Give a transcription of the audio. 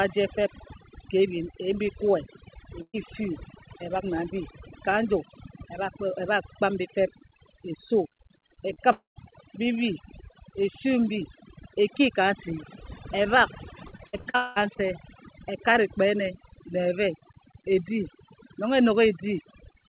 aje fep ka ebhi eyim bi kue e ji fuu e bhak na mbi ka njue bha kpam mbi fep e su e kǝm bi bhi e sui mbi e ki ka nsi e bhak e kak ka nse e kare kpe ene na ebhe e di nong e e noghe e di